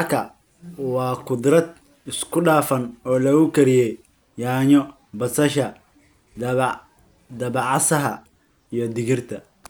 waa khudrad isku dhafan oo lagu kariyey yaanyo, basasha, dabacasaha, iyo digirta.